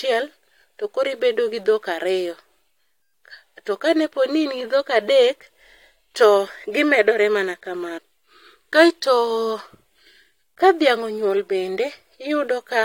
achiel, to koro ibedo gi dhok ariyo, to kane poni in gi dhok adek, to gimedore mana kamano. Kaeto ka dhiang' onyuol bende, iyudo ka